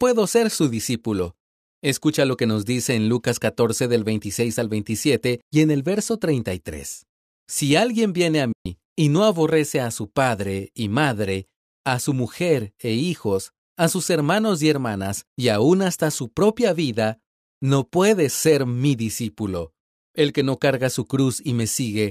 puedo ser su discípulo. Escucha lo que nos dice en Lucas 14 del 26 al 27 y en el verso 33. Si alguien viene a mí y no aborrece a su padre y madre, a su mujer e hijos, a sus hermanos y hermanas, y aún hasta su propia vida, no puede ser mi discípulo. El que no carga su cruz y me sigue,